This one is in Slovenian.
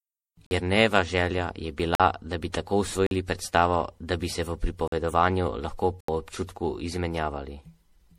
Jernejeva želja je bila, da bi tako usvojili predstavo, da bi se v pripovedovanju lahko po občutku izmenjavali.